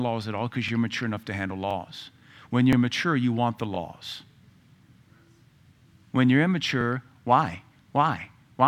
laws at all because you're mature enough to handle laws. When you're mature, you want the laws. When you're immature, why? Why?